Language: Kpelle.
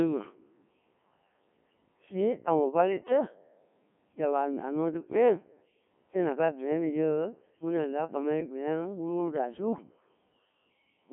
ma. Sii a ŋɔɓárei tɛ̂, nya ɓa nanɔ̃i tí kpɛɛŋ tãi pâi gbɛɛnii yɛ̂ɛ wôna lá kpaa máŋ é gbɛɛŋ wuru-wolo da su,